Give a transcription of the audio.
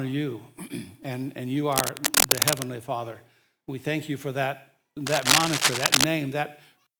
you, and, and you are the Heavenly Father. We thank you for that, that moniker, that name, that